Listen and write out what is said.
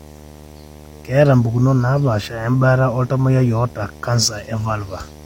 ketae pukunot napashaa embaata oltamoyia oata canser e vulvar.